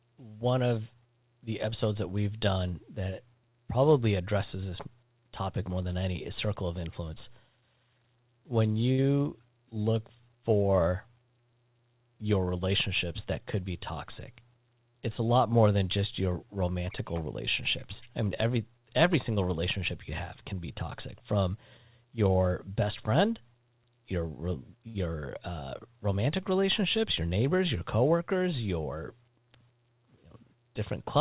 one of the episodes that we've done that probably addresses this topic more than any is circle of influence. When you look for your relationships that could be toxic. It's a lot more than just your romantical relationships. I mean, every every single relationship you have can be toxic, from your best friend, your your uh, romantic relationships, your neighbors, your coworkers, your you know, different club